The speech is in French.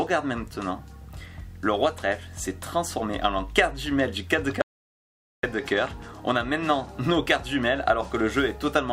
regarde maintenant, le roi de trèfle s'est transformé en carte jumelle du 4 de carreau, 4 de cœur on a maintenant nos cartes jumelles alors que le jeu est totalement